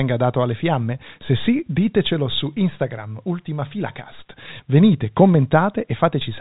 dato alle fiamme? Se sì, ditecelo su Instagram, Ultima Filacast. Venite, commentate e fateci